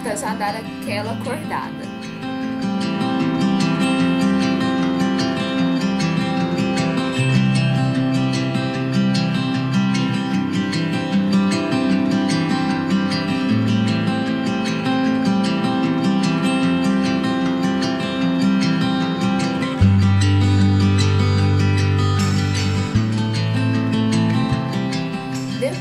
para já dar aquela acordada.